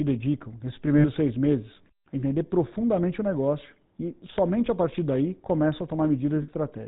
dedicam, nesses primeiros seis meses, a entender profundamente o negócio e, somente a partir daí, começam a tomar medidas estratégicas.